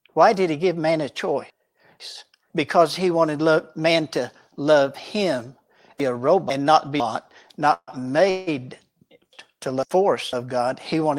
Why did He give man a choice? Because He wanted love, man to love Him and not be a robot, not made, forced to love God. He wanted